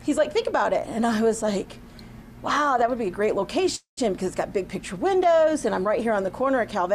he's like, think about it. And I was like, wow, that would be a great location because it's got big picture windows, and I'm right here on the corner of Calvada